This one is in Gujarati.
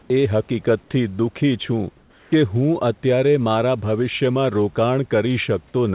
એ હકીકતથી દુઃખી છું કે હું અત્યારે મારા ભવિષ્યમાં રોકાણ કરી શકતો